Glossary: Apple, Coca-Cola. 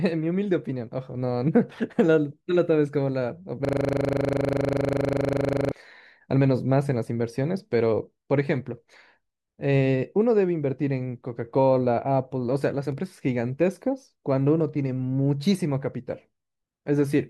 en mi humilde opinión, ojo, no, no, no, lo no lo tomes como la verdad al menos más en las inversiones, pero, por ejemplo, eh, uno debe invertir en Coca-Cola, Apple, o sea, las empresas gigantescas cuando uno tiene muchísimo capital. Es decir,